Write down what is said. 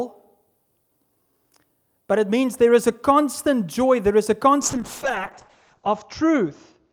but it means there is a constant joy, there is a constant fact of truth.